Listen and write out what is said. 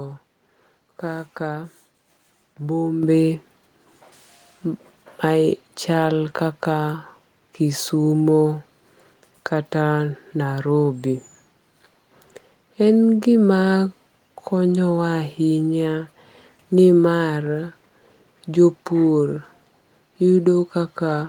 kaka bombe machal kaka Kisumo kata Nairobi. En gima konyo wa ahinya nimar jopur yudo kaka